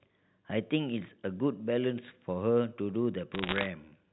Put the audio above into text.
I think it's a good balance for her to do the programme